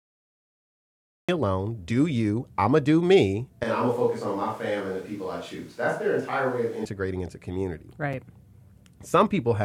alone, do you, I'ma do me, and I'ma focus on my fam and the people I choose. That's their entire way of integrating into community. Right. Some people